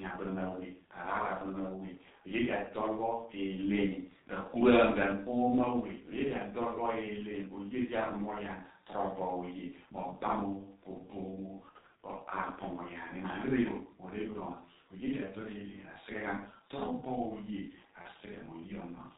abunon awe v'araar abunon awe oye di adol pho eeleenu r'akuraam oomo awe, oye lo adol pho eeleeny po oye di aphomoghian torobo oye mughumo abam abobo oboom, po apomoghian ni mo annir ephoph mo elephinoony oye di adol eeleery r'asighebghan torobo oye kasighe mo oye ono